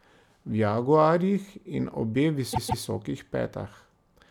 V jaguarjih in obe v visokih petah.